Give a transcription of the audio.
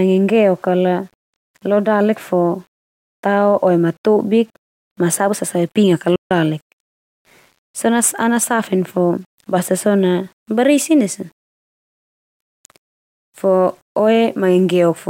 mangenggeok kala lo dalek, fo tao oe matobik ma sabu sasave pingak kal dalek, so na ana saven fo basa so na barisi ndia so. Fo oe mangenggeok fo